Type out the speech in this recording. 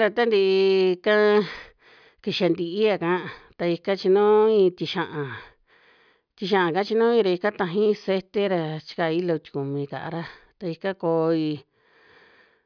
ra ta ntii ika ki xa nti'i ya ka ta ika chi nu i sti xa'a, sti xa'a ka chi nu i ra ika ta ji cete ra xi kai lo sti kumi ka'a ra ta ika koi,